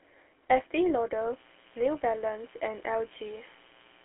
Estee Lauder New Balance and L G